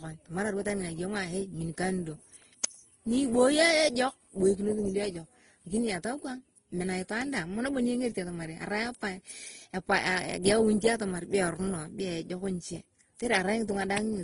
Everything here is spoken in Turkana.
ajokon tamatae ngesi robo itwaan ngina min kando ni eboi ejuk kibokinos ngulu ejuk lakini etau kana emina itwaan dana emam nabo ni egeot nabo atamar arai epany aah egau niche atama kotere asai ngitunga